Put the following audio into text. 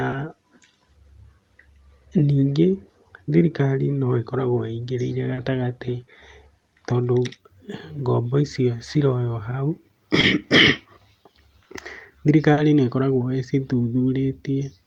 Na ningĩ thirikari no ĩkoragwo ingĩrĩire gatagatĩ, tondũ ngombo icio ciroywo hau, thirikari nĩ ĩkoragwo ĩcithuthurĩtie